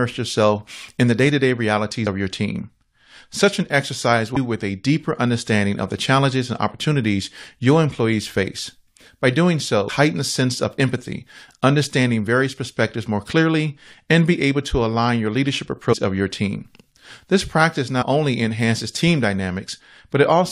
immerse yourself in the day to day realities of your team. Such an exercise will you with a deeper understanding of the challenges and opportunities your employees face. By doing so, heightened sense of empathy, understanding various perspectives more clearly, and be able to align your leadership approach of your team. This practice not only enhances team dynamics, but it also